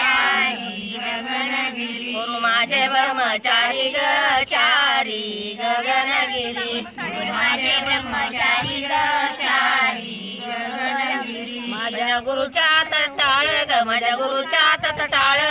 चारी गगनगिरी गुरु माझे ब्रह्मचारी ग माझ्या गुरुच्या तटाळ ग माझ्या गुरुच्या तटाळ